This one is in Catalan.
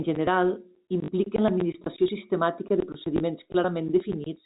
En general, impliquen l'administració sistemàtica de procediments clarament definits